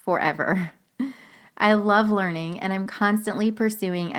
forever. I love learning and I'm constantly pursuing